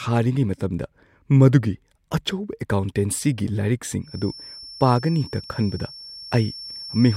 ꯊꯥꯔꯤꯉꯩ ꯃꯇꯝꯗ ꯃꯗꯨꯒꯤ ꯑꯆꯧꯕ ꯑꯦꯀꯥꯎꯟꯇꯦꯟꯁꯤꯒꯤ ꯂꯥꯏꯔꯤꯛꯁꯤꯡ ꯑꯗꯨ ꯄꯥꯒꯅꯤꯇ ꯈꯟꯕꯇ ꯑꯩ ꯃꯤꯍꯨꯟ ꯂꯩꯇꯥꯗꯦ꯫